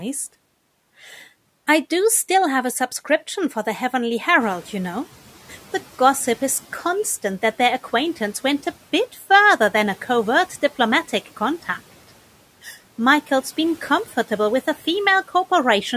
I do still have a subscription for the Heavenly Herald, you know. The gossip is constant that their acquaintance went a bit further than a covert diplomatic contact. Michael's been comfortable with a female corporation